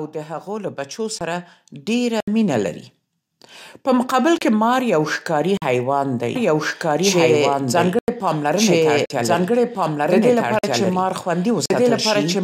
د هغو له بچو سره ډېره مینه لري. په مقابل کې، مار یو ښکاری حیوان دی چې ځانګړې پاملرنې ته اړتیا لري. د دې لپاره چې مار خوندي وساتل شي،